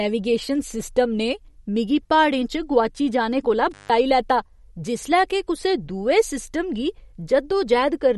navigation system ने मिगी प्हाड़ें च गोआची जाने कोला बचाई लैता जिसलै के कुसै दुए सिस्टम गी जद्दोजैह्द करनी